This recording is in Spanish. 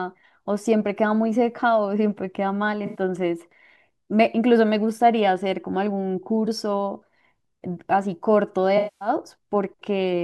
o siempre queda muy seca, o siempre queda mal, entonces, me, incluso me gustaría hacer como algún curso eh, así corto de asados, porque